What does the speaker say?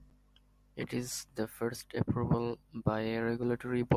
It is the first approval by a regulatory